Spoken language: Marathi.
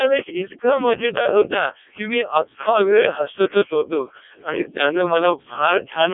लेख इतका मजेदार होता की मी अख्खा वेळ हसतच होतो आणि त्यानं मला फार छान